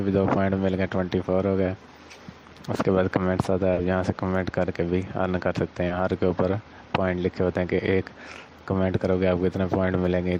भी दो पॉइंट मिल गए ट्वेंटी फोर हो गए उसके बाद कमेंट्स आता है आप यहाँ से कमेंट करके भी अर्न कर सकते हैं हर के ऊपर पॉइंट लिखे होते हैं कि एक कमेंट करोगे आपको इतने पॉइंट मिलेंगे